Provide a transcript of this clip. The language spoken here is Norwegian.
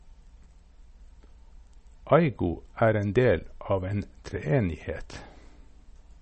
Aygo er en del av en treenighet.